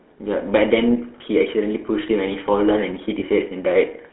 ya but then he accidentally pushed him and he fall down and he decided to die